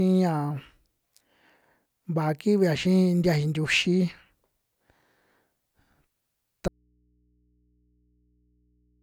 xii yan, vaa kivia xii ntiayu ntiuxi, ta